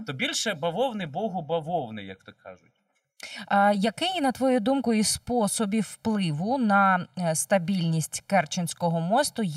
то більше бавовни Богу бавовни, як то кажуть. Який, на твою думку, із способів впливу на е, стабільність Керченського мосту є